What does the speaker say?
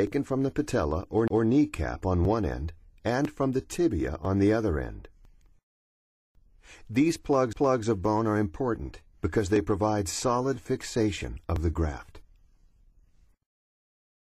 taken from the patella or kneecap on one end and from the tibia on the other end. These plugs of bone are important because they provide solid fixation of the graft.